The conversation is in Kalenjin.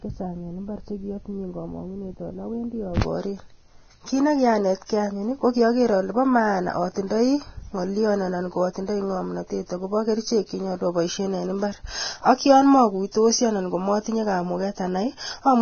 chechang en imbar chekiotinyen komong'unet olee owendi oboren, kiit nekianetke anyun ko kioker olee bo maana otindoi ng'olion anan otindoi ng'omnotet akobo kerichek chekinyolu oboishen en imbar ak yoon mokuitosi anan komotinye kamuket anai